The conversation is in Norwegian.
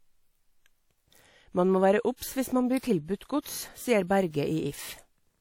Man må være obs hvis man blir tilbudt gods, sier Berge i If.